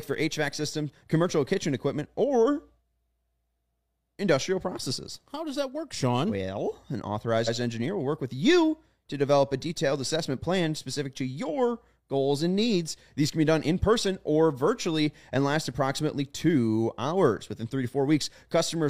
for HVAC systems, commercial kitchen equipment, or industrial processes. How does that work, Sean? Well, an authorized engineer will work with you to develop a detailed assessment plan specific to your goals and needs. These can be done in person or virtually and last approximately two hours. Within three to four weeks, customers